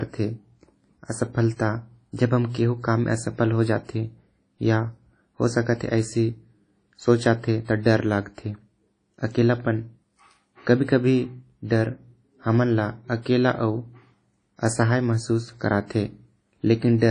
करथे। असफलता जब हम केहू काम में असफल हो जाथि या हो सकत है। तो डर लगथे डर कभी कभी अकेला अउ असहाय दिखाते लगथे। लेकिन डर